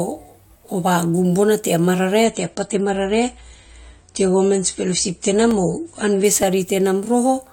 o vagum bona tea mararae- tea pate mararae, o womens fellowship tenam, o annivesary tenam roho,